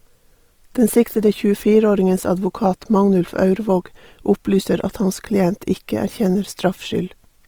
Den siktede 24-åringens advokat, Magnulf Aurvåg, opplyser at hans klient ikke erkjenner straffskyld.